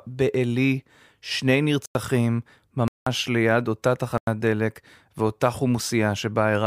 בעלי, שני נרצחים ממש ליד אותה תחנת דלק ואותה חומוסייה שבה אירע